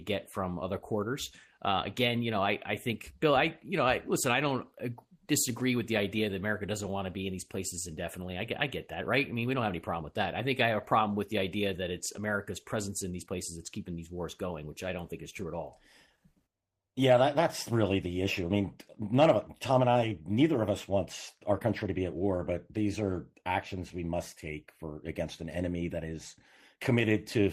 get from other quarters. Uh, again, you know, I, I think Bill, I you know, I listen. I don't disagree with the idea that America doesn't want to be in these places indefinitely. I get, I get that, right? I mean, we don't have any problem with that. I think I have a problem with the idea that it's America's presence in these places that's keeping these wars going, which I don't think is true at all. Yeah, that, that's really the issue. I mean, none of Tom and I, neither of us wants our country to be at war, but these are actions we must take for against an enemy that is – committed to